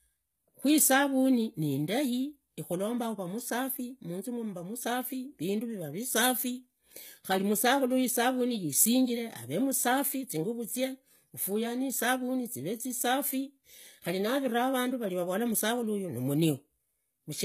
Khu isavuni niindai ikhulombanga uvu masafi, munzu mwomo mba musafi, inzu yoyo iva isafi, khavi musakhulu isavuni isingiree avee musafi zinguvu zie ufuya nisavuni zivave zivee zisafi khavi naviraa wavundu varii vavora. Musakhulu uyu nimniu